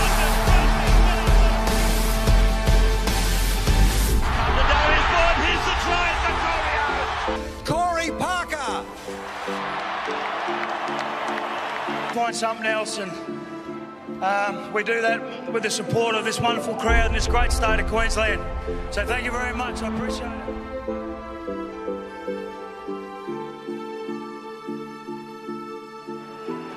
something else. And um, we do that with the support of this wonderful crowd and this great state of Queensland. So thank you very much. I appreciate it.